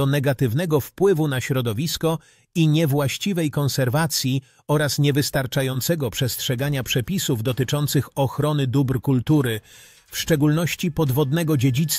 negatywnego wpływu na środowisko i niewłaściwej konserwacji oraz niewystarczającego przestrzegania przepisów dotyczących ochrony dóbr kultury, w szczególności podwodnego dziedzictwa